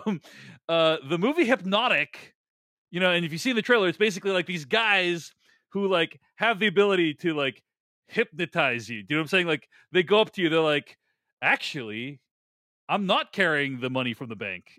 um, uh, the movie Hypnotic, you know, and if you see the trailer, it's basically like these guys who like have the ability to like hypnotize you. Do you know what I'm saying? Like they go up to you, they're like, actually, I'm not carrying the money from the bank,